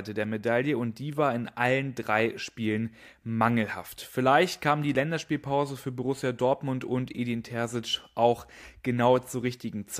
der Medaille und die war in allen drei Spielen mangelhaft. Vielleicht kam die Länderspielpause für Borussia Dortmund und Edin Terzic auch genau zur richtigen